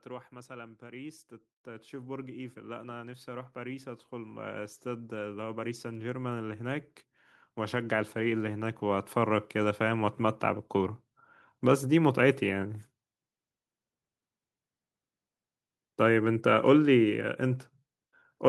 تروح مثلا باريس تت- تشوف برج ايفل لا انا نفسي اروح باريس ادخل استاد اللي هو باريس سان جيرمان اللي هناك واشجع الفريق اللي هناك واتفرج كده فاهم واتمتع بالكورة بس دي متعتي يعني طيب انت قول لي انت قول